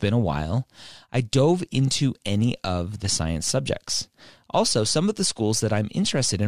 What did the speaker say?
been a while, I dove into any of the science subjects. Also, some of the schools that I'm interested in